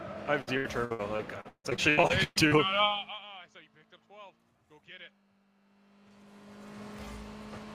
I have zero turbo. Like, that's actually all there ah, ah, ah, I can do. Uh, uh, I saw you picked up 12. Go get it.